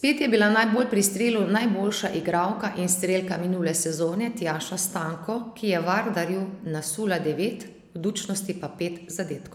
Spet je bila najbolj pri strelu najboljša igralka in strelka minule sezone Tjaša Stanko, ki je Vardarju nasula devet, Budućnosti pa pet zadetkov.